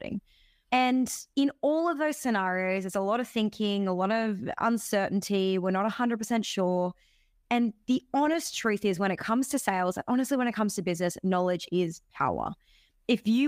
And in all of those scenarios, there's a lot of thinking, a lot of uncertainty. We're not 100% sure. And the honest truth is, when it comes to sales, honestly, when it comes to business, knowledge is power. If you